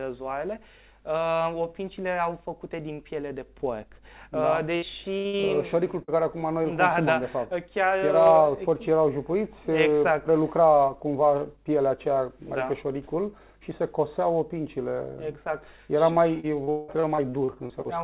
Răzoarele. Uh, Uh, opincile au făcute din piele de porc. Uh, da. Deși... Uh, șoricul pe care acum noi îl da, consumăm, da. de fapt. Uh, chiar... Uh, Era, porcii erau jupuiți, uh, exact. prelucra cumva pielea aceea, da. adică șoricul, și se coseau opincile. Exact. Era și... mai, un material mai dur când se usca.